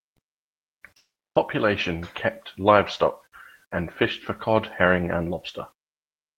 population kept livestock and fished for cod, herring, and lobster.